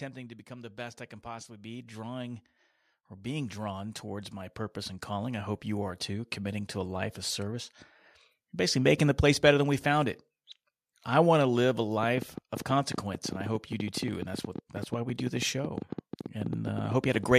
attempting to become the best I can possibly be, drawing or being drawn towards my purpose and calling. I hope you are too, committing to a life of service, basically making the place better than we found it I want to live a life of consequence, and I hope you do too. And that's what that's why we do this show. And uh, I hope you had a great